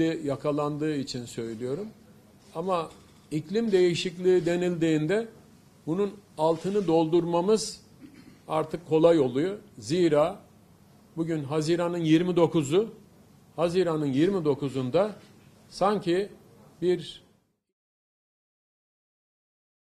yakalandığı için söylüyorum. Ama iklim değişikliği denildiğinde bunun altını doldurmamız artık kolay oluyor. Zira bugün Haziran'ın 29'u Haziran'ın 29'unda sanki bir ilkbaharın ilk günleriymiş